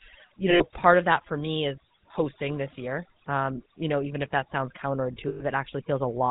you part of that for me is hosting this year um, you know, even if that sounds counterintuitive, it actually feels a lot